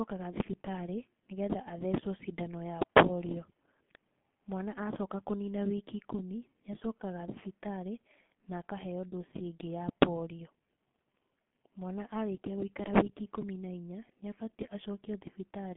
acokaga thibitarĩ nĩgetha athecwo cindano ya polio. Mwana acoka kũnina wiki ikũmi, nĩ acokaga thibitarĩ na akaheo ndũci ĩngĩ ya polio. Mwana arĩkia gũikara wiki ikũmi na inya nĩ abatie acokio thibitarĩ,